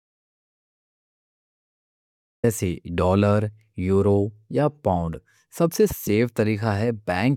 جیسے ڈالر، یورو یا پاؤنڈ۔ سب سے سیف طریقہ ہے بینک